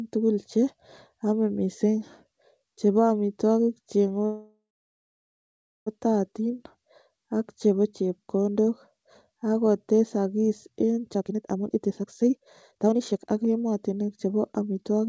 tuguuk che ki amei miising', che po amitwogik che ng'ootaatiin, ak che po chepkondok, ak kotesagis eng' chokyinet amu itesoksei taunisyek ak emotinwek che bo amitwogik